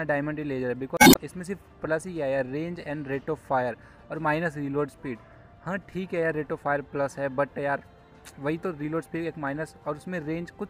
diamond ले जाए है बिकॉज इसमें सिर्फ प्लस ही आया range and rate of fire और माइनस रिलोड स्पीड हाँ ठीक है यार रेट ऑफ फायर प्लस है बट यार वही तो रिलोड स्पीड एक माइनस और उसमें रेंज कुछ